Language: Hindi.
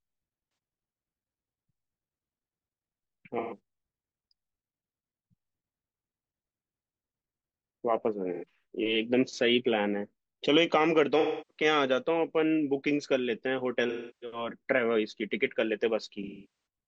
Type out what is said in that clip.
वापस आए ये एकदम सही प्लान है चलो एक काम करता यहाँ आ जाता हूँ अपन बुकिंग्स कर लेते हैं होटल्स और ट्रेवल्स की टिकट कर लेते हैं बस की